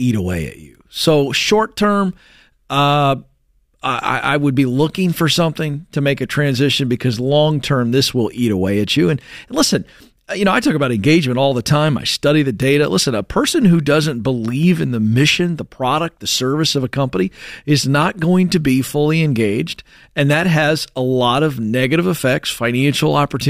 eat away at you. So, short term, uh, I, I, would be looking for something to make a transition because long term, this will eat away at you. And, and listen, uh, you know, I talk about engagement all the time. I study the data. Listen, a person who doesn't believe in the mission, the product, the service of a company is not going to be fully engaged. And that has a lot of negative effects financial opportunities